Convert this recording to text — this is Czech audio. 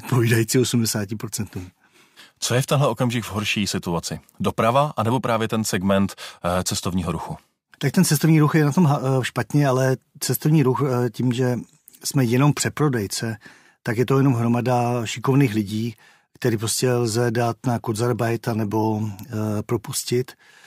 odpovídající 80%. Co je v tenhle okamžik v horší situaci? Doprava anebo právě ten segment eh, cestovního ruchu? Tak ten cestovní ruch je na tom eh, špatně, ale cestovní ruch tím, že jsme jenom přeprodejce, tak je to jenom hromada šikovných lidí, který prostě lze dát na kurzarbeit nebo e, eh, propustit